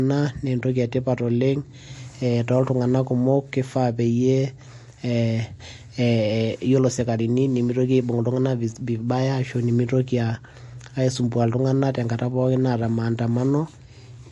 ena naa entoki etipat oleng eh, toltung'anak kumok kifaa peyie eh, yiolo isikarini nimitoki aibung iltung'anak vibaya ashu nemitoki uh, aisumbua iltung'anak tenkata pookin naata maandamano